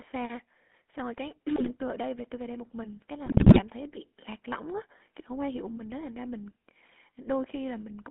xa xong rồi cái tôi ở đây về tôi về đây một mình cái là mình cảm thấy bị lạc lõng á kiểu không ai hiểu mình đó thành ra mình đôi khi là mình cũng